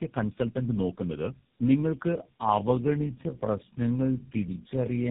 consultant നോക്കുന്നത്, നിങ്ങൾക്ക് അവഗണിച്ച പ്രശ്നങ്ങൾ തിരിച്ചറിയാൻ